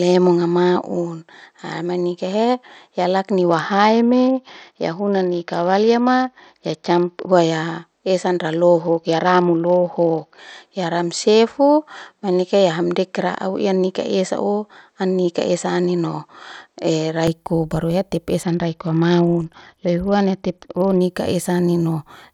lemun hamaun hama nikahe ya lakni ya wahaime ya hunani kawal yama ecam huya esan ralohuk ya ramun lohuk ya ram sefu munika eya hamdekara au ian nika esa'o anika esa anino raiko baru ya tep esan raiko amaun, loy huan tep'o nika esanino